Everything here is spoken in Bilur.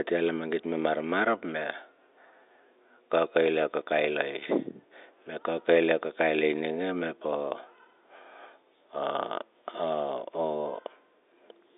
tia lamagit me marmar ap mia kakaile a kakailai, mia kakailai a kakailai ninge mep a.